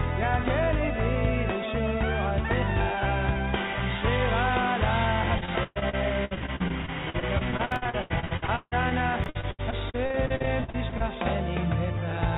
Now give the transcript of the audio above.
השם תשכחני נצח.